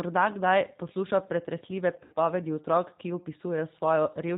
morda kdaj poslušal pretresljive pripovedi otrok, ki opisujejo svojo